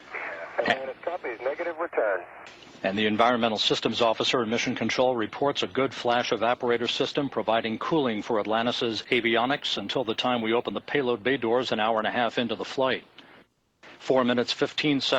Atlantis copies, negative return. And the Environmental Systems Officer in Mission Control reports a good flash evaporator system providing cooling for Atlantis' avionics until the time we open the payload bay doors an hour and a half into the flight. 4 minutes 15